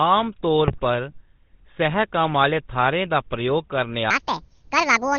आमतौर पर सह-कम्म आह्‌ले थाह्‌रें दा प्रयोग करने आस्तै कर लागू